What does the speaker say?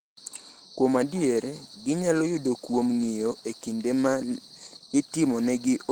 Kuom adier, ginyalo yudore kuom ng’iyo e kinde ma itimonegi